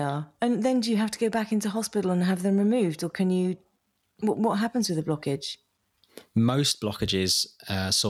are. And then do you have to go back into hospital and have them removed, or can you? What, what happens with a blockage? Most blockages uh, sort